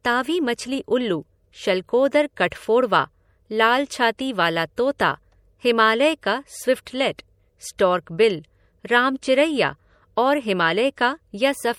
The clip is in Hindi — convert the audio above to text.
तावी मछली उल्लू, शल्कोदर कठफोड़वा, लाल छाती वाला तोता, हिमालय का स्विफ़्टलेट, स्टॉर्क बिल, राम चिरैया और हिमालय का या सफेद